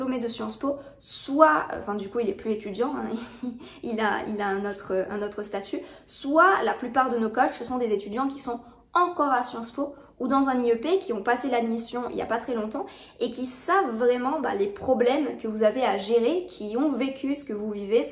de Sciences Po, soit, euh, enfin du coup il n'est plus étudiant, hein. il a, un, autre, un autre statut, soit la plupart de nos coachs, ce sont des étudiants qui sont encore à Sciences Po ou dans un IEP qui ont passé l'admission il n'y a pas très longtemps et qui savent vraiment bah, les problèmes que vous avez à gérer, qui ont vécu ce que vous vivez,